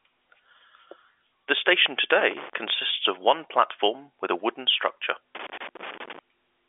The station today consists of one platform with a wooden structure.